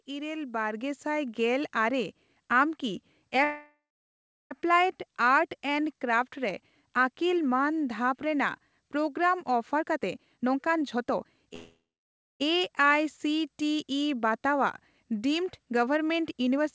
ᱤᱨᱟᱹᱞᱼᱵᱟᱨᱜᱮᱥᱟᱭ ᱜᱮᱞ ᱟᱨᱮ ᱟᱢᱠᱤ ᱮᱯᱞᱟᱭᱮᱰ ᱟᱨᱴ ᱮᱱᱰ ᱠᱨᱟᱯᱷᱴ ᱨᱮ ᱟᱹᱠᱤᱞ ᱢᱟᱱ ᱫᱷᱟᱯ ᱨᱮᱱᱟᱜ ᱯᱨᱳᱜᱨᱟᱢ ᱚᱯᱷᱟᱨ ᱠᱟᱛᱮ ᱱᱚᱝᱠᱟᱱ ᱡᱷᱚᱛᱚ ᱮ ᱟᱭ ᱥᱤ ᱴᱤ ᱤᱵᱟᱛᱟᱣᱟᱜ ᱰᱤᱢᱰ ᱜᱚᱣᱚᱨᱢᱮᱱᱴ ᱤᱭᱩᱱᱤᱣᱮᱨᱥᱤᱴᱤ